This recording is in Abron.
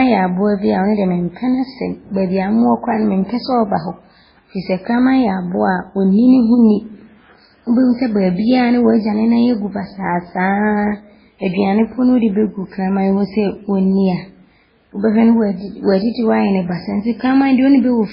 yɛ aboa bi a ɔno deɛ mempɛ n’asɛm. Baabi a nwɔ koraa mempɛ sɛ ɔba hɔ firi sɛ kraman yɛ aboa a ɔnni ne ho ni. Wobɛhu sɛ baabiaa ne waagya ne nane agu basaa saa. Aduane po ne wode bɛgu kramane hɔ sɛ ɔnni a, wobɛhwɛ ne waadidi hɔ ayɛ ne basaa. Kramane deɛ, wo ne bɛ wɔ